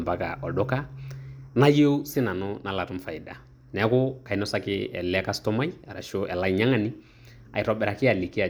mpaka olduka. Nayieu sinanu nalo atum faida. Neeku kainosaki ele kastomai arashu ele ainyang'ani, aitobiraki aliki